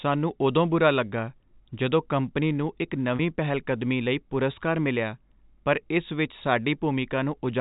ਸਾਨੂੰ ਉਦੋਂ ਬੁਰਾ ਲੱਗਾ ਜਦੋਂ ਕੰਪਨੀ ਨੂੰ ਇੱਕ ਨਵੀਂ ਪਹਿਲਕਦਮੀ ਲਈ ਪੁਰਸਕਾਰ ਮਿਲਿਆ ਪਰ ਇਸ ਵਿੱਚ ਸਾਡੀ ਭੂਮਿਕਾ ਨੂੰ